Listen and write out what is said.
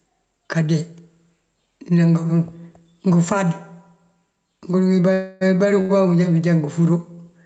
kandee ná ngëfad. Ngul ngí barunkooŋ já ngëfuro